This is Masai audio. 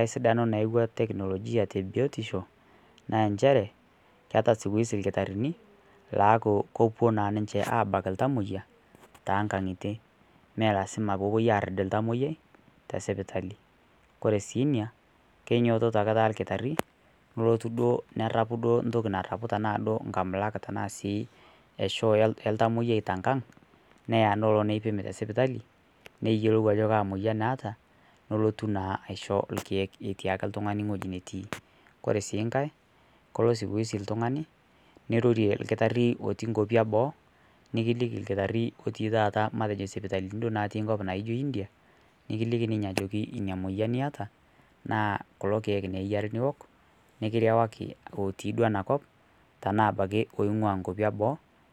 sidano naiyeuwa teknolojia te biotisho naa encheere keeta siku hizi lkitaarini laaku kopoo naa ninchee abaki ltamoiyia te nga'yitie mee lasima pee opoo ariid ltamoyiai te sipitali. Kore sii enia keinyototo ake taa ilkitaari nelootu doo nerapuu doo ntoki naarapu tana doo nkamulaak tana sii eshoo eltamoyia te nkaang niyaa neloo neipiim te sipitali niyeilou ajo kaa moyian etaa nolotuu naa aishoo lkiek etii ake ltung'ani ng'oji natii. Kore sii nkaai koloo [sc] siku hizi ltung'ani neirorie lkitaari otii nkoopi eboo nikiliiki olkitaari otii taata matejoo sipitalini doo natii koop na ijoo India, nikiliiki ninye ajoo enia moyian eeta naa kuloo lkiek eiyaari niook nikiwaari looti doo ana koop tana abaki loing'aa nkwaapi eboo